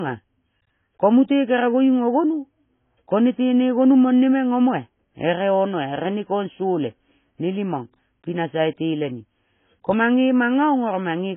ko mute kere goiung-o gonu. Konete ne gonu mone meng omoa, ere onoa ere ne kong sole, nelimong pi na sai itele ne ko mange manga ong oro mana kane